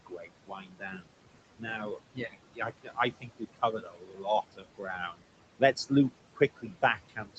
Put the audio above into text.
to wind down. Now, yeah, I, can, I think we've covered a lot of ground. Let's loop quickly back, Hamza, to